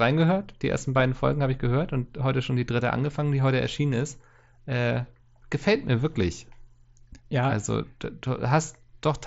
reingehört, die ersten beiden Folgen habe ich gehört und heute schon die dritte angefangen, die heute erschienen ist. Äh, gefällt mir wirklich. Ja. Also, du, du hast doch